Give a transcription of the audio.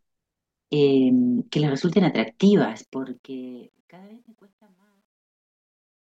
eh, que les resulten atractivas, porque cada vez me cuesta más eh,